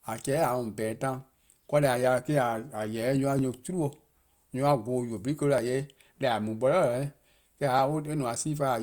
:a chehn 'o :dhie' :a mu :beheh: town. Deh :a 'yi-a de 'de :wor :a yeh-dih 'o nyor+-a nyor+ 'do :gwie: 'i, nyo-a vorn-' :nynuu: :nyene, 'de on 'da :yee' deh :a mu bo 'de nao' :eh? 'De :a 'da eh no-a cease fire :yee'